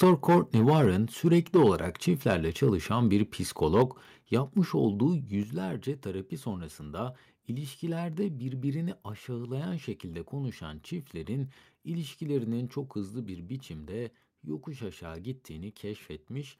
Courtney Warren sürekli olarak çiftlerle çalışan bir psikolog, yapmış olduğu yüzlerce terapi sonrasında ilişkilerde birbirini aşağılayan şekilde konuşan çiftlerin ilişkilerinin çok hızlı bir biçimde yokuş aşağı gittiğini keşfetmiş,